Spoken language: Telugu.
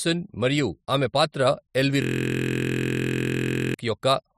మరియు ఆమె పాత్ర ఎల్విరా, డార్క్ యొక్క